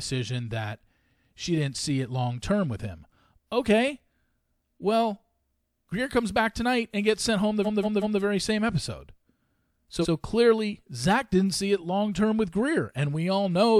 decision that she didn't see it long term with him. Okay, well, Greer comes back tonight and gets sent home the very same episode. So clearly, Zach didn't see it long term with Greer. And we all know